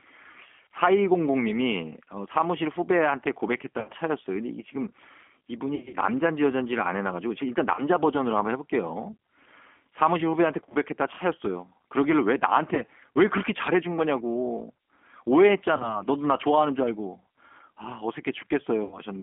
4200님이 어, 사무실 후배한테 고백했다가 차였어요. 근데 이게 지금 이분이 이게 남잔지 여잔지를 안 해놔가지고 일단 남자 버전으로 한번 해볼게요. 사무실 후배한테 고백했다 차였어요. 그러길래 왜 나한테 왜 그렇게 잘해준 거냐고. 오해했잖아. 너도 나 좋아하는 줄 알고. 아, 어색해 죽겠어요 하셨는데